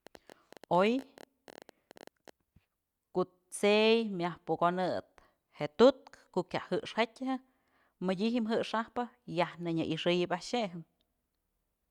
Oy ko'o t'sey myaj pukonëp je'e tu'ukëko'o kya jëx jatyë mëdyë ji'im jëx jajpë jay nënyë'ixëyëp a'ax je'e